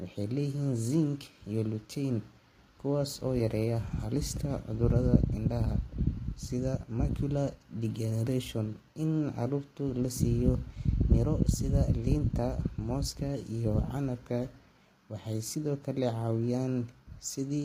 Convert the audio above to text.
waxay leeyihiin Zinc iyo Lutein, kuwaasoo yareeya halista cudurrada indhaha sida macular degeneration. In caruurta la siiyo miro sida liinta, mooska, iyo canabka waxay sidoo kale caawinayaan sidii